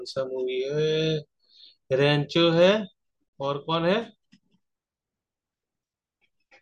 सा मूवी है रेंचो है और कौन है